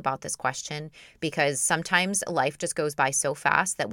about this question because sometimes life just goes by so fast that we